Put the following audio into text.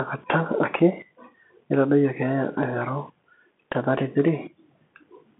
kata ake netadoyio keeya aiteru te 33